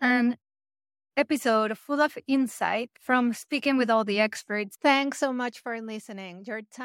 an episode full of insight from speaking with all the experts. Thanks so much for listening. Your time